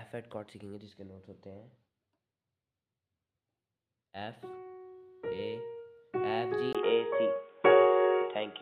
F eight cord सीखेंगे जिसके notes होते हैं F A F G A C thank